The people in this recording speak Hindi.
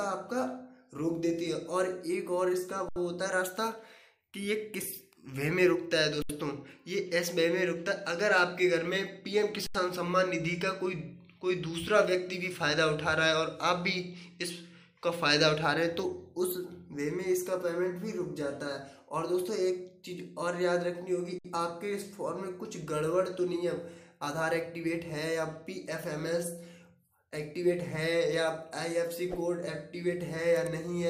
आपका रोक देती है और एक और इसका वो होता है रास्ता कि ये किस वे में रुकता है दोस्तों ये एस वे में रुकता है अगर आपके घर में पीएम किसान सम्मान निधि का कोई कोई दूसरा व्यक्ति भी फ़ायदा उठा रहा है और आप भी इस का फ़ायदा उठा रहे हैं तो उस वे में इसका पेमेंट भी रुक जाता है और दोस्तों एक चीज़ और याद रखनी होगी आपके इस फॉर्म में कुछ गड़बड़ तो नहीं है आधार एक्टिवेट है या P F M S activate है या I F C code activate है या नहीं है